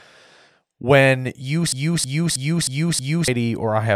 when you anxiety or I have